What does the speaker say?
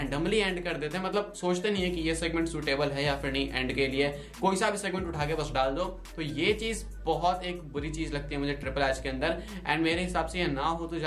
randomly and कर देते हैं मतलब सोचते नहीं है कि ये सेगमेंट सुटेबल है या फिर नहीं एंड के लिए कोई सा भी सेगमेंट उठा के बस डाल दो तो ये चीज बहुत एक बुरी चीज लगती है मुझे ट्रिपल एच के अंदर एंड मेरे हिसाब से ये ना हो तो